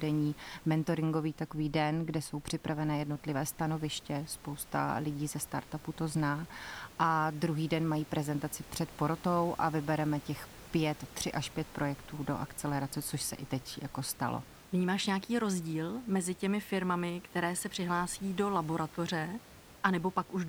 jednodenní mentoringový takový den, kde jsou připravené jednotlivé stanoviště, spousta lidí ze startupu to zná a druhý den mají prezentaci před porotou a vybereme těch pět, tři až pět projektů do akcelerace, což se i teď jako stalo. Vnímáš nějaký rozdíl mezi těmi firmami, které se přihlásí do laboratoře, anebo pak už